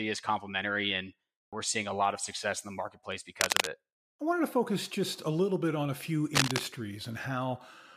is complementary, and we're seeing a lot of success in the marketplace because of it. I wanted to focus just a little bit on a few industries and how